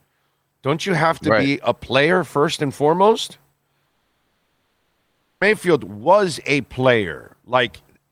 Don't you have to right. be a player first and foremost? Mayfield was a player, like